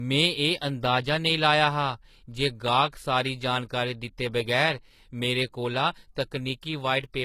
में एह् अंदाज़ा नेईं लाया हा जे गाह्‌क सारी जानकारी दित्ते बगैर मेरे कोला तकनीकी व्हाइट